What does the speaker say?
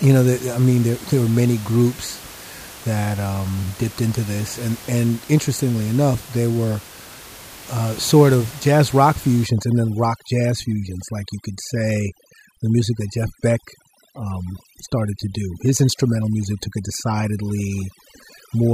you know, the, I mean, there there were many groups that um, dipped into this, and and interestingly enough, there were uh, sort of jazz rock fusions and then rock jazz fusions. Like you could say, the music that Jeff Beck um, started to do, his instrumental music took a decidedly more